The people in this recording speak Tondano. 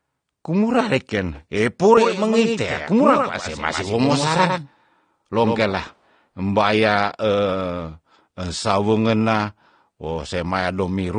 kumurah reken epure mengi te kumura kwa semasi womosarang longkelah embaya esawengena woh semaya do mi